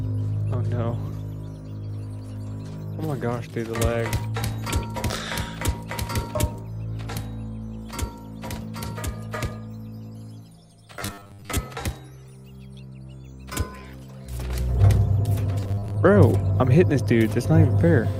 through the leg. Bro, I'm hitting this dude. That's not even fair.